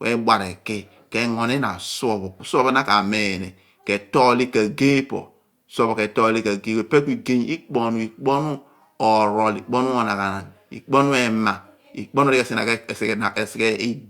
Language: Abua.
ebua r´eki kingo ihna suo, suo pho na ka mun ni ke tol ni kagee pu. Ipe bu igey ikpu ohnu, ikpo ohnu orol ikpo ohno onaghanan ikpo ohnu imq. Ikpo ohnu di ke sighe ima